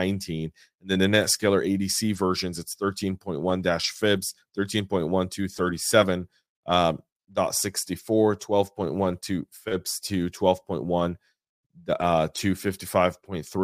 And then the NetScaler ADC versions, it's 13.1 FIPS, 13.1 to 37. Um, 64 12.12 FIPS to 12.1 uh, to 55.300